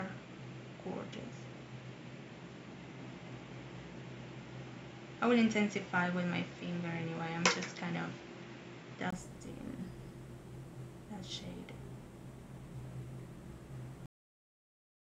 gorgeous. I will intensify with my finger anyway. I'm just kind of dusting that shade.